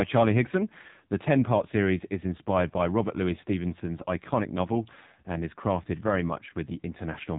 Charlie Higson, the 10 part series is inspired by Robert Louis Stevenson's iconic novel and is crafted very much with the international